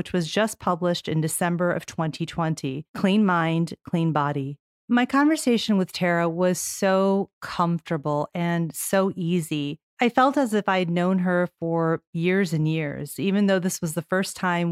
which was just published in December of 2020 Clean Mind, Clean Body. My conversation with Tara was so comfortable and so easy. I felt as if I had known her for years and years, even though this was the first time